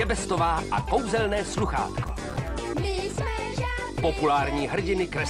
Šebestová a kouzelné sluchátko. My jsme žádný. Populární hrdiny